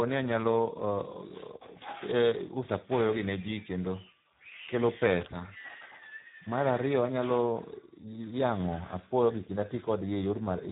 ni anyalo ee uso apuoyogi ne ji kendo kelo pesa. Mar ariyo anyalo yang'o apuoyogi kendo atii kodgi